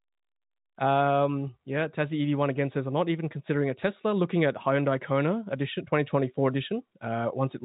Um, yeah, Tazzy EV1 again says, I'm not even considering a Tesla, looking at Hyundai Kona edition, 2024 edition, uh, once it